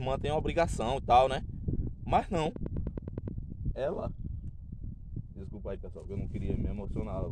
irmã tem uma obrigação e tal, né? Mas não. Ela Desculpa aí, pessoal, que eu não queria me emocionar.